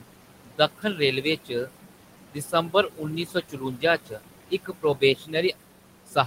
कम्म दक्खन रेलवे च दिसंबर उन्नी सौ चरुंजा च इक प्रोबेशनरी